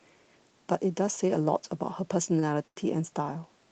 but it does say a lot about her personality and style